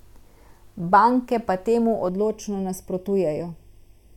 Banke pa temu odločno nasprotujejo.